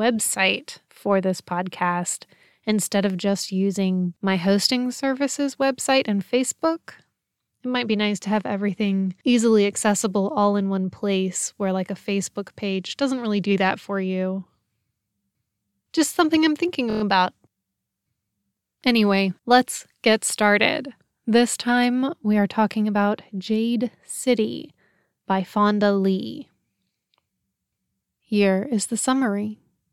website for this podcast instead of just using my hosting services website and Facebook. It might be nice to have everything easily accessible all in one place where, like, a Facebook page doesn't really do that for you. Just something I'm thinking about. Anyway, let's get started. This time we are talking about Jade City by Fonda Lee. Here is the summary